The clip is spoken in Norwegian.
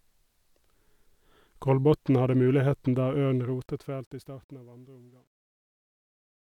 Kolbotn hadde muligheten da Ørn rotet fælt i starten av 2. omgang.